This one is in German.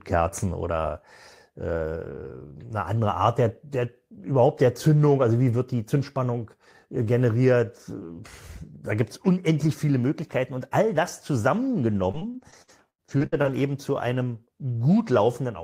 Zündkerzen oder äh, eine andere Art der, der überhaupt der Zündung. Also wie wird die Zündspannung äh, generiert? Da gibt es unendlich viele Möglichkeiten. Und all das zusammengenommen führte dann eben zu einem gut laufenden